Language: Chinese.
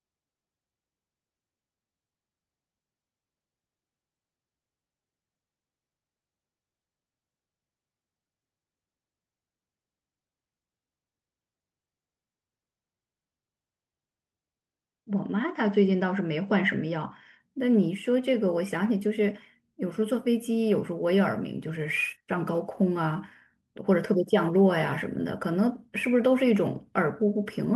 我妈她最近倒是没换什么药。那你说这个，我想起就是有时候坐飞机，有时候我也耳鸣，就是上高空啊，或者特别降落呀、什么的，可能是不是都是一种耳部不平